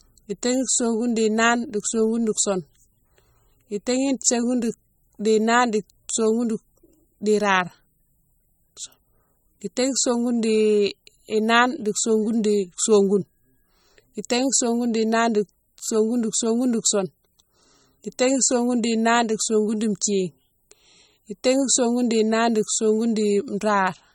itaghi sogoune di nane di sogoune di soune, itaghi sogoune di nane di sogoune di rare, itaghi sogoune di nane di sogoune di sogoune, itaghi sogoune di nane di sogoune di sogoune di soune, itaghi sogoune di nane di sogoune di thine, itaghi sogoune di nane di sogoune di rare.